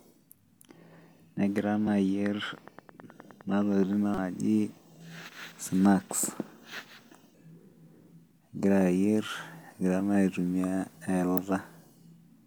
negira taa ayier Kuna tokitin taa naajo snacks .egira ayier egira naa aitumia eilata.